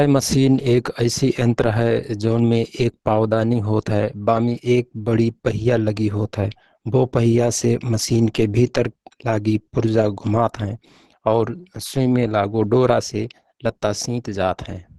मसिन एक ऐसी यन्त्र है जौनमे एक पाउदानी होत हए । बामे एक बडी पहिया लगि होतहय बो पहिया से मसिन के भीतर लगी पुर्जा घुमात हए । और सुई मे लगो डोरा से लत्ता सित जात हए ।